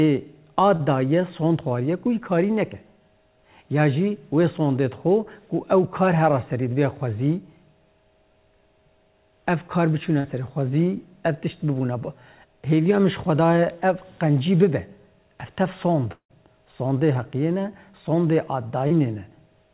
به آد دایه سوند خواریه کوی کاری نکه یا جی وی سوندت خو کو او کار هر سرید بیا خوازی اف کار بچونه سر خوازی اف تشت ببونه با هیویا مش خدای اف قنجی ببه اف تف سوندن سونده حقیه نه سونده عدائینه نه